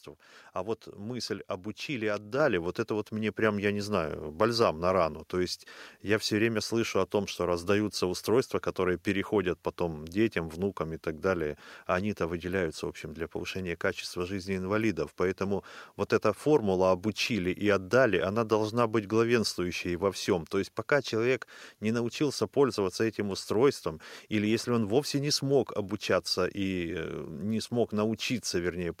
А вот мысль обучили, отдали, вот это вот мне прям, я не знаю, бальзам на рану. То есть я все время слышу о том, что раздаются устройства, которые переходят потом детям, внукам и так далее. А они-то выделяются, в общем, для повышения качества жизни инвалидов. Поэтому вот эта формула обучили и отдали, она должна быть главенствующей во всем. То есть пока человек не научился научился пользоваться этим устройством, или если он вовсе не смог обучаться и э, не смог научиться, вернее,